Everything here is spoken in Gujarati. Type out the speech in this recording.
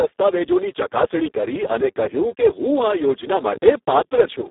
દસ્તાવેજોની ચકાસણી કરી અને કહ્યું કે હું આ યોજના માટે પાત્ર છું.